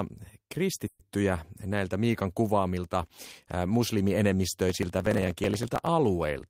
kristittyjä näiltä Miikan kuvaamilta muslimienemmistöisiltä venäjänkielisiltä alueilta